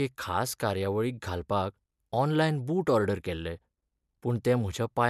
खास कार्यावळीक घालपाक ऑनलायन बूट ऑर्डर केल्ले, पूण ते म्हज्या